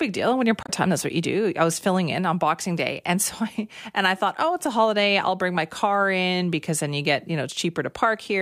big deal. When you're part time, that's what you do. I was filling in on Boxing Day. And so I, and I thought, oh, it's a holiday. I'll bring my car in because then you get, you know, it's cheaper to park here.